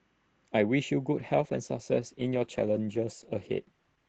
I wish you good health and success in your challenges ahead